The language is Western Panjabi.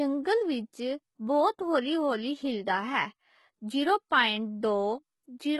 جنگل وچ بہت ہولی ہولی ہلدا ہے۔